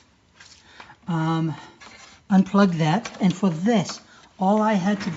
Um, unplug that. And for this, all I had to